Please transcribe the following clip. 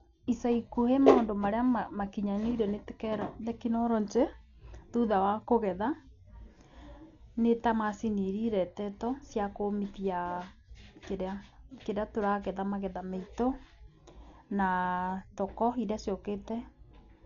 Ica ikuhĩ maũndũ marĩa makinyanĩire nĩ tekinoronjĩ thutha wa kũgetha nĩ ta macini irĩa iretetwo cia kũmithia kĩrĩa kĩrĩa tũragetha magetha maitũ. Na thoko iria ciũkĩte